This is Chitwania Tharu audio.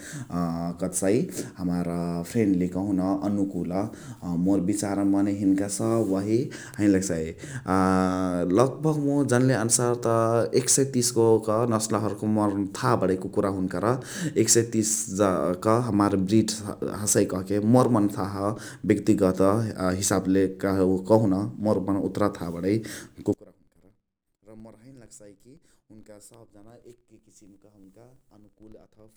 कथिकहसइ हमार फ्रेन्डल्री कहुन अनुकुल मोर बिचारमा मने हिन्क सभ वाही हैनइ लग्सइ । लग्भाग मुइ जनले अनुसार त एक सय तिस गो क नस्लहरु क मोर थह बणइ कुकुरा हुनुकर्, एक सय तिस क हमार ब्रीद हसइ कहके, मोर मने थाह बेग्तिगत हिसाब लेके कहुन मोर मने उतुर थाह बणै । कुकुरा हुनुकर र मोर हैने लग्सइ कि हुनुका सब जाना एकै किसिम क हुनुका अनुकुल अथवा